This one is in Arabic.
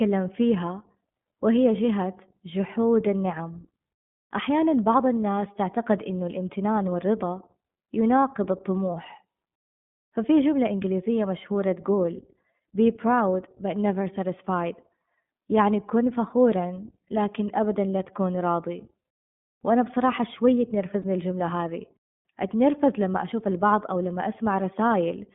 بتكلم فيها وهي جهة جحود النعم أحيانا بعض الناس تعتقد إنه الامتنان والرضا يناقض الطموح ففي جملة إنجليزية مشهورة تقول be proud but never satisfied يعني كن فخورا لكن أبدا لا تكون راضي وأنا بصراحة شوية تنرفزني الجملة هذه أتنرفز لما أشوف البعض أو لما أسمع رسائل